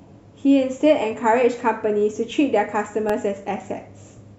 he instead encouraged companies to treat their customers as assets